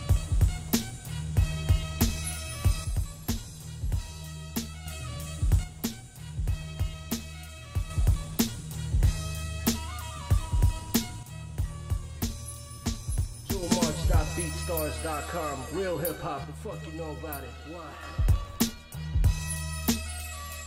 Stars.com. real hip hop, the fuck you know about it? Why?